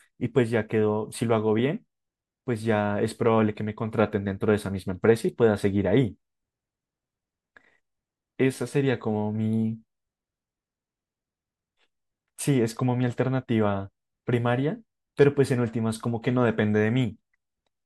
y pues ya quedo, si lo hago bien, pues ya es probable que me contraten dentro de esa misma empresa y pueda seguir ahí. Esa sería como mi, sí, es como mi alternativa primaria, pero pues en últimas como que no depende de mí,